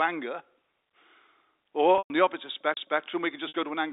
anger. Or the opposite spectrum, we can just go to an anger